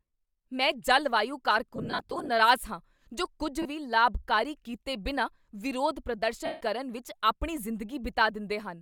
ਮੈਂ ਜਲਵਾਯੂ ਕਾਰਕੁੰਨਾਂ ਤੋਂ ਨਾਰਾਜ਼ ਹਾਂ ਜੋ ਕੁੱਝ ਵੀ ਲਾਭਕਾਰੀ ਕੀਤੇ ਬਿਨਾਂ ਵਿਰੋਧ ਪ੍ਰਦਰਸ਼ਨ ਕਰਨ ਵਿੱਚ ਆਪਣੀ ਜ਼ਿੰਦਗੀ ਬਿਤਾ ਦਿੰਦੇਹਨ।